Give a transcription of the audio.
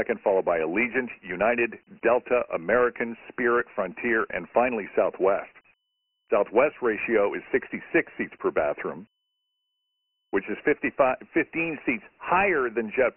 second, followed by Allegiant, United, Delta, American, Spirit, Frontier, and finally Southwest. Southwest ratio is 66 seats per bathroom, which is 55, 15 seats higher than